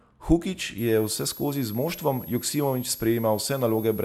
Hukić je vseskozi z moštvom, Joksimović sprejema vse naloge